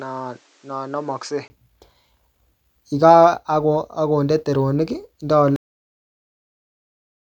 no namaksei. Yek akonde teronik, indoi ole